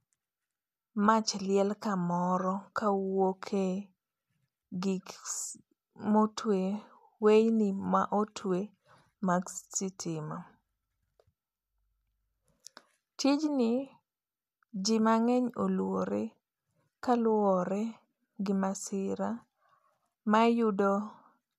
mach liel kamoro kawuoke gik ma otwe weyni ma otwe mag sitima. Tijni jimang'eny oluore kaluore gimasira mayudo